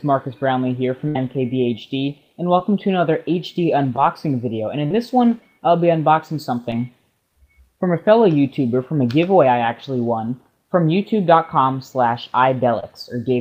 Marques Brownlee here from MKBHD, and welcome to another HD unboxing video. And in this one, I'll be unboxing something from a fellow YouTuber, from a giveaway I actually won, from youtube.com slash ibellix, or David